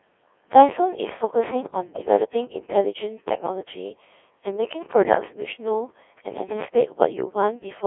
Dyson is focusing on developing intelligent technology and making products which know and anticipate what you want before